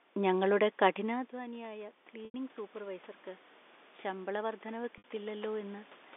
ഞങ്ങളുടെ കഠിനാധ്വാനിയായ ക്ലീനിംഗ് സൂപ്പർവൈസർക്ക് ശമ്പള വർദ്ധനവ് കിട്ടില്ലല്ലോ എന്ന്